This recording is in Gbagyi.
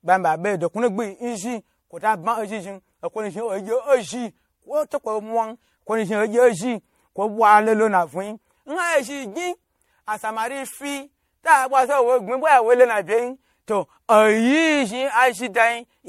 ba ba be do knu gbmi yi nzhi kwo to ba ozhi zhni okwo nu ogye ozhn to kwo mwa okwo na zhni ogy ozhi kwo bwa lolo na vu yi nha gye zhni gyn na samari fi ta bwo zaho wo gbmi bwa yan wolo nabye yin, oyiyi zhni azhidayin